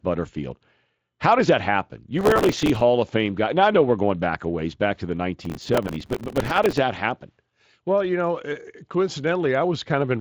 Butterfield. How does that happen? You rarely see Hall of Fame guys. Now I know we're going back a ways, back to the 1970s, but but, but how does that happen? Well, you know, eh, coincidentally, I was kind of